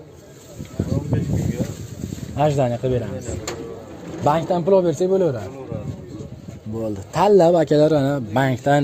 ajdani qilib beramiz bankdan pul olib bersak bo'laveradi bo'ldi tanlab akalar ana bankdan